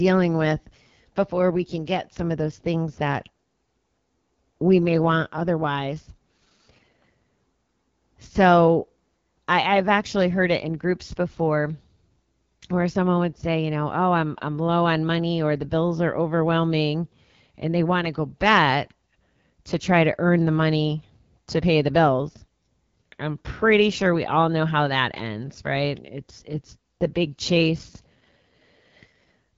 dealing with before we can get some of those things that we may want otherwise. So I, I've actually heard it in groups before where someone would say, you know, oh, I'm I'm low on money or the bills are overwhelming and they want to go bet to try to earn the money to pay the bills. I'm pretty sure we all know how that ends, right? It's it's the big chase.